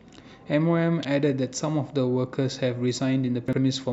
M O M added that some of the workers have resided in the premises for